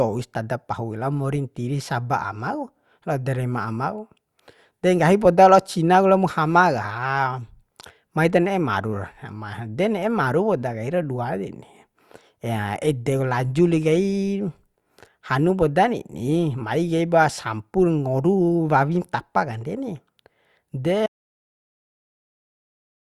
dous tada pahuku lao mori ntiri saba ama ku lao da rema ama ku de nggahi poda lao cinak la muhama ka mai ta ne'e marur hama de ne'e maru poda kaira dua reni ede ku lanjuli kai hanu poda reni mai kaiba sampur ngoru wawim tapa kande ni de